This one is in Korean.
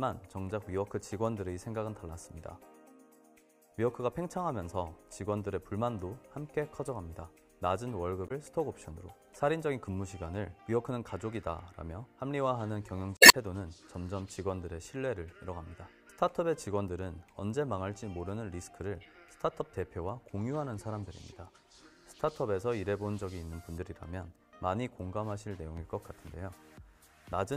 하지만 정작 위워크 직원들의 생각은 달랐습니다. 위워크가 팽창하면서 직원들의 불만도 함께 커져갑니다. 낮은 월급을 스톡 옵션으로 살인적인 근무 시간을 위워크는 가족이다 라며 합리화하는 경영진의 태도는 점점 직원들의 신뢰를 잃어갑니다. 스타트업의 직원들은 언제 망할지 모르는 리스크를 스타트업 대표와 공유하는 사람들입니다. 스타트업에서 일해본 적이 있는 분들이라면 많이 공감하실 내용일 것 같은데요. 낮은